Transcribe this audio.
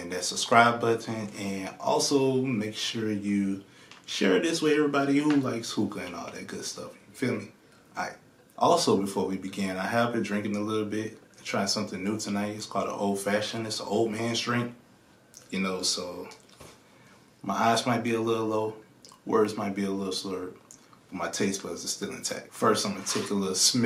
and that subscribe button. And also make sure you share this with everybody who likes hookah and all that good stuff. You feel me? All right. Also, before we begin, I have been drinking a little bit. I tried something new tonight. It's called an old fashioned. It's an old man's drink. You know, so my eyes might be a little low. Words might be a little slurred my taste buds are still intact. First, I'm gonna take a little smell